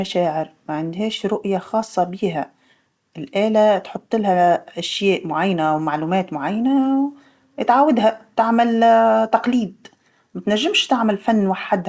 مشاعر ما عندهاش رؤيه خاصه بيها، الآله تحط لها أشياء معينه ومعلومات معينه، تعاودها تعمل تقليد، ما تنجمش تعمل فن وحدها،